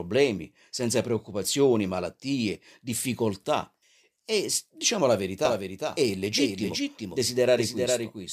problemi, senza preoccupazioni, malattie, difficoltà. E diciamo la verità, è legittimo desiderare questo.